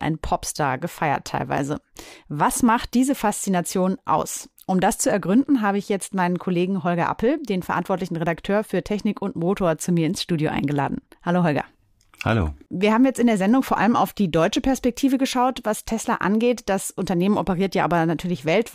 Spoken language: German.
ein Popstar gefeiert teilweise. Was macht diese Faszination aus? Um das zu ergründen, habe ich jetzt meinen Kollegen Holger Appel, den verantwortlichen Redakteur für Technik und Motor, zu mir ins Studio eingeladen. Hallo Holger. Hallo. Wir haben jetzt in der Sendung vor allem auf die deutsche Perspektive geschaut, was Tesla angeht. Das Unternehmen operiert ja aber natürlich